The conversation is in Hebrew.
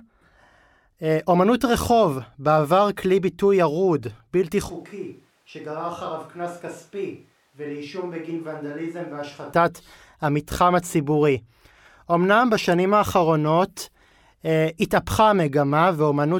אומנות אה, רחוב, בעבר כלי ביטוי ירוד, בלתי חוקי, שגרר אחריו קנס כספי ולאישום בגין ונדליזם והשחתת המתחם הציבורי. אמנם בשנים האחרונות אה, התהפכה המגמה ואומנות